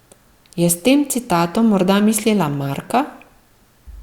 Je s tem citatom morda mislila Marka?